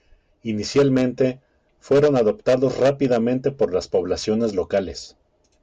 Inicialmente, fueron adoptados rápidamente por las poblaciones locales.